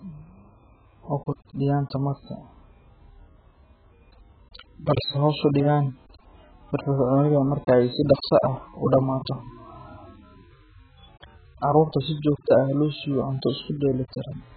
u kordhiyaan tamarta balse hoos u dhigaan firfircoonida marka ay si dhakhso ah u dhammaato. Carruurta si joogto ah loo siiyo cunto isku dheelitiran